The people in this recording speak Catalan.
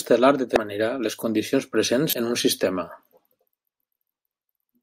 estel·lar determina manera les condicions presents en un sistema.